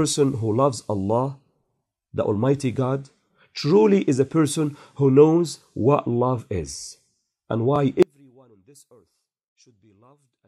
person who loves Allah, the Almighty God, truly is a person who knows what love is and why everyone on this earth should be loved